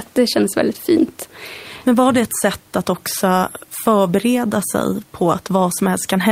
Det kändes väldigt fint. Men var det ett sätt att också förbereda sig på att vad som helst kan